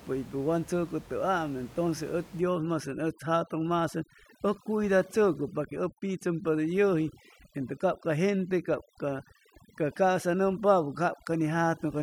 wan tzʉcʉtʉaam entonces ʉd mas dios masaŋ jatʉŋ masaŋ ʉ cuidachʉcʉ paque ʉ pitzʉmpa de yʉji entʉ cap ca gente cap ca ca ca'sa nʉmpapʉ cap ca ni jatʉn ca